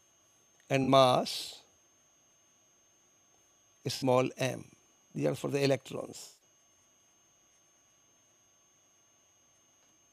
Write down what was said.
and mass small m. These are for the electrons.